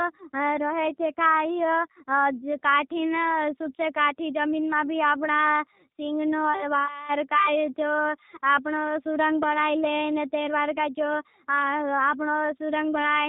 रोहे चे काई काठी जमीन मा भी आपना सिंगनो वार काई चो। आपना सुरंग बनाई लें तेर वार काई चो। आपना सुरंग बनाई